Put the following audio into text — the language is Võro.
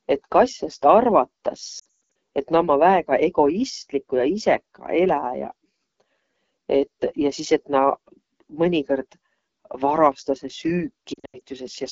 et kassõst arvatas, et nä ommaq väega egoistliguq ja isekaq eläjäq. Et ja sis et nä mõnikõrd varastasõq süüki näütüses ja